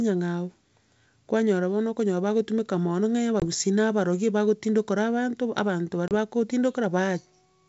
enyang'au kwanyora bono okonyora bakotumeka mono ng'a abagusii nabarogi abagotindokora abanto, abanto bari bagotindikorwa baria,